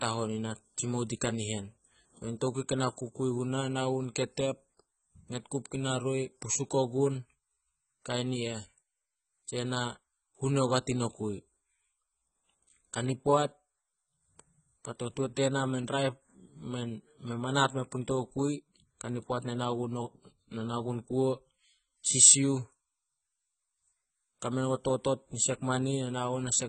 tahon, na tsimou di kanihen. Tokui ke na kukui guna, nau gun ketep, nget kup gun na roi, pusuk oguk, kain i eh. Tse na hune ogua tin nokui. Kani poat, poat o tuotena mei mei manat men pui tokui, kani poat na nao gun kuo, sisiuh, kame no totot tin sek mani, ne nao